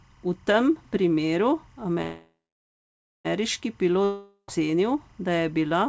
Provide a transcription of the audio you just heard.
v tem primeru ameriški pilot ocenil, da je bila